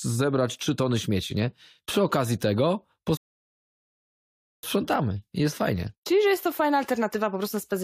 zebrać 3 tony śmieci, nie? Przy okazji tego posprzątamy i jest fajnie. Czyli, że jest to fajna alternatywa po prostu na spędzenie